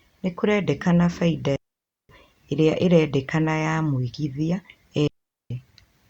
Nĩkũrendekana faida ĩrĩa irendekana ya mwĩgithia